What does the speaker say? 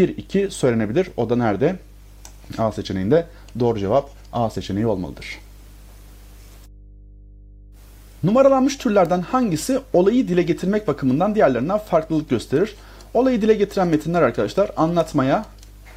1-2 söylenebilir. O da nerede? A seçeneğinde doğru cevap A seçeneği olmalıdır. Numaralanmış türlerden hangisi olayı dile getirmek bakımından diğerlerinden farklılık gösterir? Olayı dile getiren metinler arkadaşlar anlatmaya,